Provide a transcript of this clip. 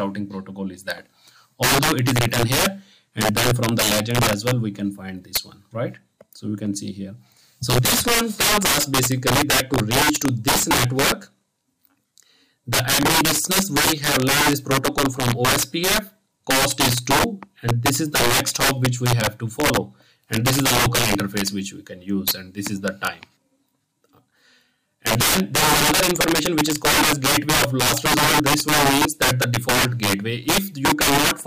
routing protocol is that although it is written here and then from the legend as well we can find this one right so we can see here so this one tells us basically that to reach to this network the admin distance, we have learned this protocol from OSPF. Cost is 2 and this is the next hop which we have to follow. And this is the local interface which we can use and this is the time. And then there is another information which is called as gateway of last resort. This one means that the default gateway. If you cannot